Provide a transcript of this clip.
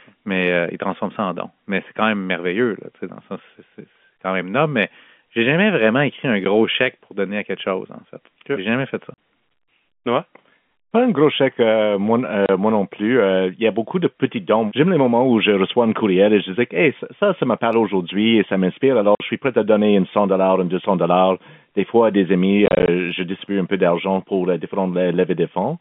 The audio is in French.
ça. Mais euh, ils transforment ça en dons. Mais c'est quand même merveilleux, dans le sens, c'est, quand même noble, mais j'ai jamais vraiment écrit un gros chèque pour donner à quelque chose, en fait. J'ai jamais fait ça. non pas un gros chèque, euh, euh, moi, non plus. Euh, il y a beaucoup de petits dons. J'aime les moments où je reçois un courriel et je disais hey, ça, ça m'appelle aujourd'hui et ça m'inspire. Alors, je suis prêt à donner une 100 dollars, une 200 dollars. Des fois, à des amis, je distribue un peu d'argent pour différentes levées des fonds.